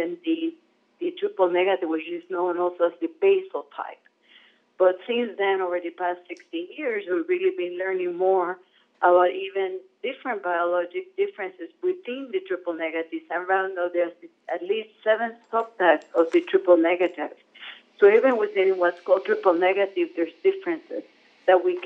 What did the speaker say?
then the the triple negative, which is known also as the basal type. But since then, over the past 60 years, we've really been learning more about even different biologic differences within the triple negatives. And right now, there's at least seven subtypes of the triple negative. So even within what's called triple negative, there's differences that we